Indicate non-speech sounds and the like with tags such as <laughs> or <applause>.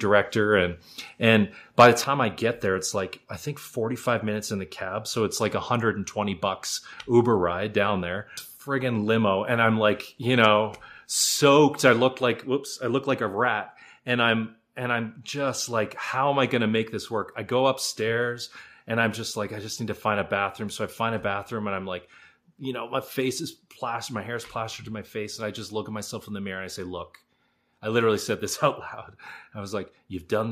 director, and and by the time I get there, it's like I think 45 minutes in the cab, so it's like 120 bucks Uber ride down there, friggin' limo, and I'm like, you know soaked. I looked like whoops, I look like a rat. And I'm and I'm just like, how am I gonna make this work? I go upstairs and I'm just like, I just need to find a bathroom. So I find a bathroom and I'm like, you know, my face is plastered, my hair is plastered to my face, and I just look at myself in the mirror and I say, Look, I literally said this <laughs> out loud. I was like, You've done